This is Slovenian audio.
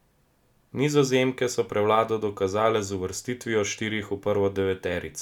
Nizozemke so prevlado dokazale z uvrstitvijo štirih v prvo deveterico.